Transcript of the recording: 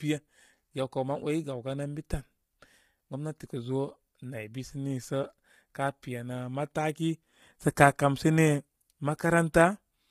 be' yaw kaw mə 'way i gawgan ən bi tan. Gomnati kə' zo naybi sə nii sə ka' penə mataki sə ka kamshene makaranta.